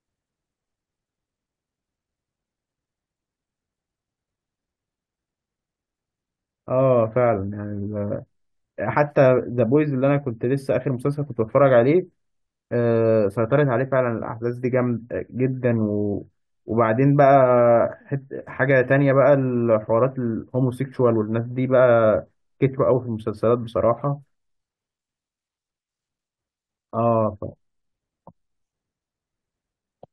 اه فعلا يعني ال- حتى ذا بويز اللي انا كنت لسه اخر مسلسل كنت بتفرج عليه آه سيطرت عليه فعلا الاحداث دي جامد جدا و وبعدين بقى حت... حاجه تانية بقى الحوارات الهوموسيكشوال والناس دي بقى كتروا قوي في المسلسلات بصراحه اه ف...